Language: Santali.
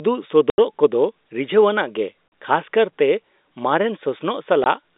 ᱩᱫᱩᱜ ᱥᱚᱫᱚᱨᱟᱜ ᱠᱚᱫᱚ ᱨᱤᱡᱷᱟᱹᱣᱟᱱᱟᱜ ᱜᱮ, ᱠᱷᱟᱥ ᱠᱟᱨᱛᱮ ᱢᱟᱨᱮᱱ ᱥᱚᱥᱱᱚᱜ ᱥᱟᱞᱟᱜ